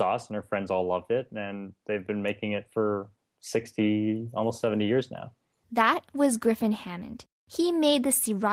sauce, and her friends all loved it. And they've been making it for 60, almost 70 years now. That was Griffin Hammond. He made the Sriracha